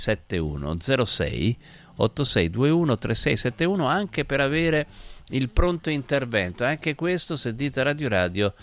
3671 06 8621 3671 anche per avere il pronto intervento. Anche questo, se dite Radio Radio,